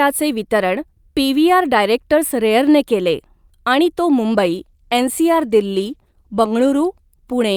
वितरण PVR directors रेअरने केले आणि तो मुंबई, एनसीआर दिल्ली, बंगळुरू, पुणे,